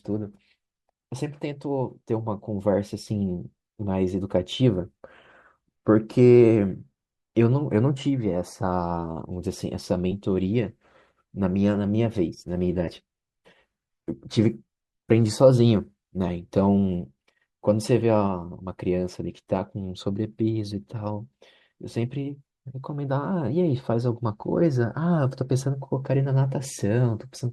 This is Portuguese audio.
tudo, eu sempre tento ter uma conversa assim, mais educativa, porque eu não, eu não tive essa, vamos dizer assim, essa mentoria na minha, na minha vez, na minha idade. Tive, aprendi sozinho, né? Então, quando você vê a- uma criança ali que tá com sobrepeso e tal. Eu sempre recomendo, ah, e aí, faz alguma coisa? Ah, eu tô pensando em colocar ele na natação, tô pensando em